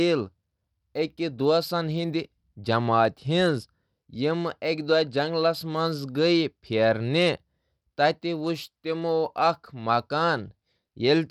چھےٚ دوستن ہٕنٛدِس أکِس گروپس مُتعلِق اکھ دلچسپ دٔلیٖل شٲمِل کرنہٕ خٲطرٕ یِم أکِس مُتوٲزی کائناتس خٲطرٕ اکھ پورٹل ظٲہِر چھِ کران۔ تِم